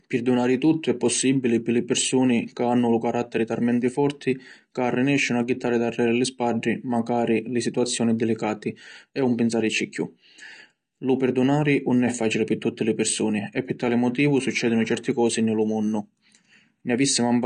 Pirdunari tuttu è possibili pi li pirsuni ca hannu lu caratteri talmenti forti ca arrinescinu a jittari darreri li spaddi macari li situazioni dilicati e 'un pinsarici chiù. Lu pirdunari ‘un è facili pi tutti li pirsuni e pi tali motivu succedinu certi cosi ni lu munnu. Ni avissimu a